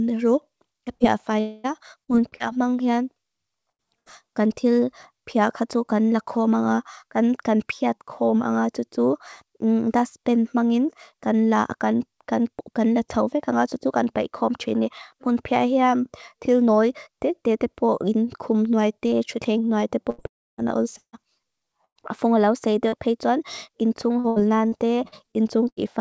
neru. A pia fai thea. Mun pia mang him. Kan til. Pia kato kan la kom anga. Kan piat kom anga. Tutu. Das ben mangin. Kan la. Kan la taufe. Kan la tutu. Kan pai kom trina. Mun pia him. Til noi. A fong a lau sey dewa pejon. In tung hol nan thea. In tung di